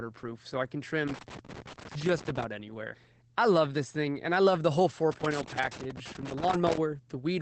waterproof so I can trim just about anywhere. I love this thing, and I love the whole 4.0 package from the lawnmower, the weed